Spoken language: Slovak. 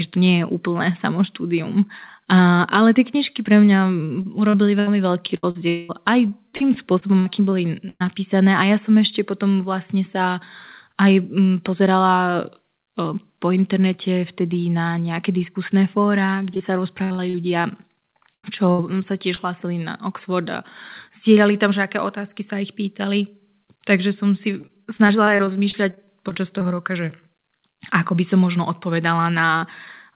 to nie je úplné samoštúdium. Uh, ale tie knižky pre mňa urobili veľmi veľký rozdiel aj tým spôsobom, akým boli napísané. A ja som ešte potom vlastne sa aj mm, pozerala po internete vtedy na nejaké diskusné fóra, kde sa rozprávali ľudia čo mm, sa tiež hlásili na Oxford a stierali tam, že aké otázky sa ich pýtali. Takže som si snažila aj rozmýšľať počas toho roka, že ako by som možno odpovedala na